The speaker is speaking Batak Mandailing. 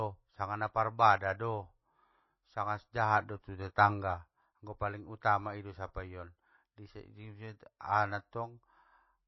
do, sanga naparbada do, sanga jahat do tu tetangga, anggo paling utama, ido sapai jolo, ahana tong,